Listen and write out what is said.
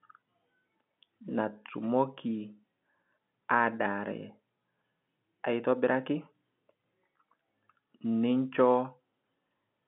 natumoki adaare aitobiraki, nincho